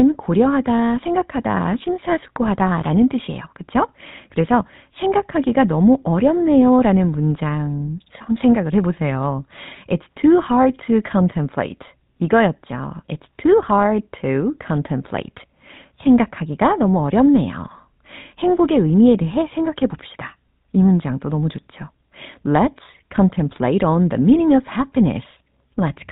고려하다, 생각하다, 심사숙고하다 라는 뜻이에요. 그쵸? 그래서 생각하기가 너무 어렵네요 라는 문장 생각을 해보세요. It's too hard to contemplate. 이거였죠. It's too hard to contemplate. 생각하기가 너무 어렵네요. 행복의 의미에 대해 생각해 봅시다. 이 문장도 너무 좋죠. Let's contemplate on the meaning of happiness. Let's